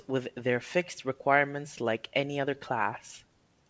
with their fixed requirements like any other class.